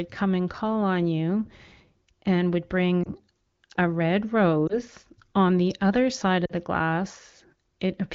would come and call on you and would bring a red rose, on the other side the glass, it